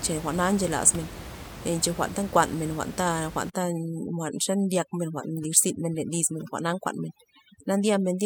cha jwa'na nche lazmen, en cha jwa'n ta nkuan men nda jwa'nta jwa'n xa ta ndyakmen ba nlir zyn men len lyzmen jwa'na nkuanmen na ndyamena nde